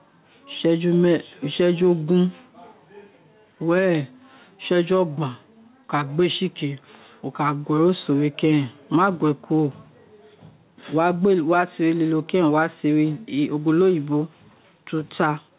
useju meeren useju ogun weṟe isogh o̱gban wo ko gbesi se wo ka gue ẹroso we keren wo maghe buro ka gbe wasere elilo seren ka sele, ogolo oyibo ututa,